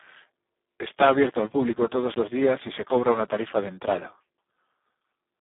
Está abierto al público todos los días y se cobra una tarifa de entrada.